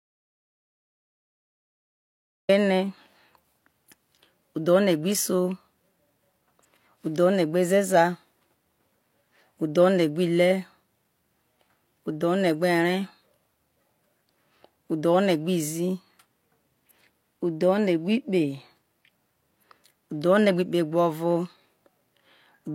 ene udhosa gbe iso udhongbo ezeza udhosa gbe ile udhuregbe ere udhone gbo izi udhosa